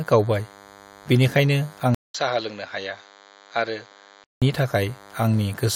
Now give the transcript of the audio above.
गावबाय, बेनिखायनो आं साहा लोंनो हाया आरो बिनि थाखाय आंनि गोसोआ